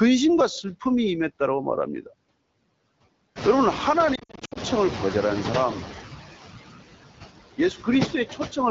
근심과 슬픔이 임했다라고 말합니다. 여러분 하나님의 초청을 거절한 사람 예수 그리스도의 초청을